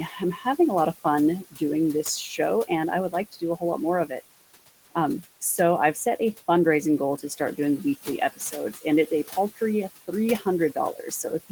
I'm having a lot of fun doing this show, and I would like to do a whole lot more of it. Um, so I've set a fundraising goal to start doing weekly episodes, and it's a paltry $300. So if